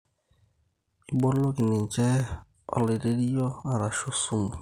iboloki ninche oloirerrio arashu osumu